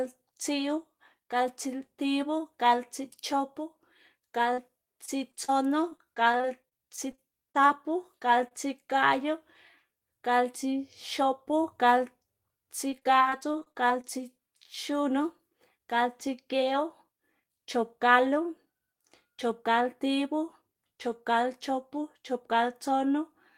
galtsiꞌwu, galtsiꞌntibu, galtsiꞌpchopu, galtsiꞌtsonu, galtsiꞌtapu, galtsiꞌgaꞌyu, galtsiꞌxopu, galtsiꞌgadzu, galtsiꞌpxunu, galtsiꞌpgeꞌwu, chopgalu, chopgaltibu, chopgalchopu, chopgaltson,